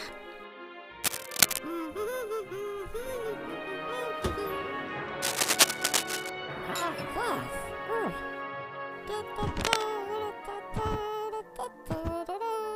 Ah, class! Oh! Da, da, da.